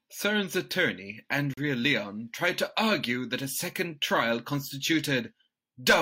Cryns' attorney, Andrea Lyon, tried to argue that a second trial constituted